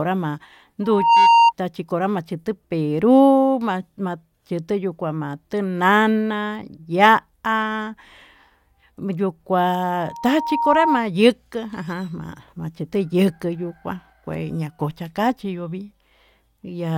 konrama'a nduckachi tachi konrama tanduchí manruma'a chete yuu kua mate nana ma'a ya'á yuu kua tachí konram'a, yuka'a ajan ma'a machete yeke yo'o kua kueña kocha kachí yovii ya'á